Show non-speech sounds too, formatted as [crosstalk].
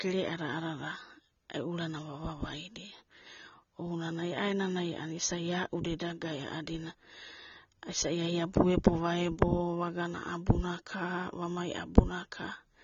[unintelligible] ounanai a'a ananai a'anana isai auda eda ga'e, isai abu ebo va ebo, va gana abinaka. Va mai abunaka,